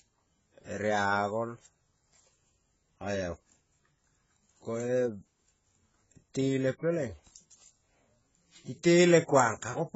ere a gol oea koe tele pelening te tele kuang peleng ka go